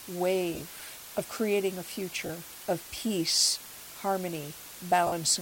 wave of creating a future of peace, harmony, balance,